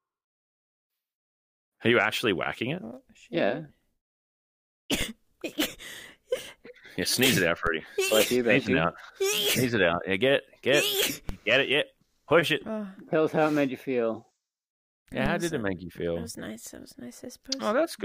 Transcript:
Are you actually whacking it? Oh, yeah. yeah, sneeze it out, Freddy. sneeze it out. Sneeze it out. Yeah, get it. Get it. Get it. Yeah. Push it. Oh. Tell us how it made you feel. Yeah, how did it make you feel? It was nice. It was nice, I suppose. Oh, that's good.